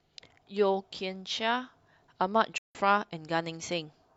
Yeo Kian Chai Ahmad Jaafar and Gan Eng Seng